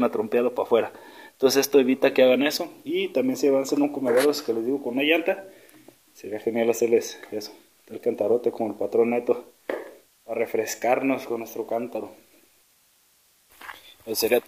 a trompearlo para afuera. Entonces esto evita que hagan eso. Y también se a hacer un comedero, que les digo, con una llanta, Sería genial hacerles eso, el cantarote con el patrón neto, para refrescarnos con nuestro cántaro. Eso sería